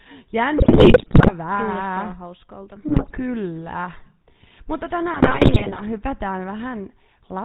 jännittävää. Kuulostaa hauskalta. No kyllä. Mutta tänään aiheena hypätään vähän